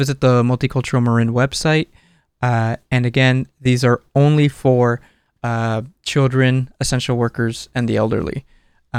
visit the Multicultural Marin website. Uh, and again, these are only for uh, children, essential workers, and the elderly.